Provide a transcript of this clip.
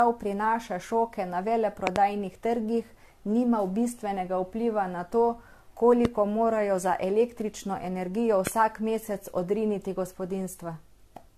prinaša šoke na veleprodajnih trgih, nima bistvenega vpliva na to, koliko morajo za električno energijo vsak mesec odriniti gospodinjstva.